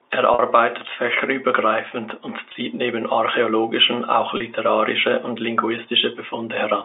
Er arbeitet fächerübergreifend und zieht neben archäologischen auch literarische und linguistische Befunde heran.